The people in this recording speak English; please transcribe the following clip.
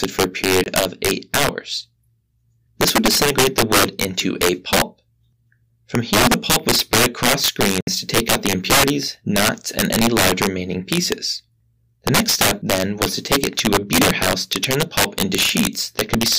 for a period of 8 hours. This would disintegrate the wood into a pulp. From here, the pulp was spread across screens to take out the impurities, knots, and any large remaining pieces. The next step, then, was to take it to a beater house to turn the pulp into sheets that could be